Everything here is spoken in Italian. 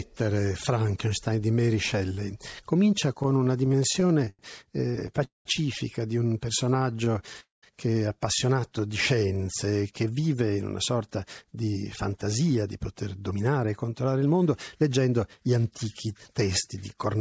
lettere, Frankenstein di Mary Shelley, comincia con una dimensione eh, pacifica di un personaggio che è appassionato di scienze, che vive in una sorta di fantasia di poter dominare e controllare il mondo, leggendo gli antichi testi di Cornelio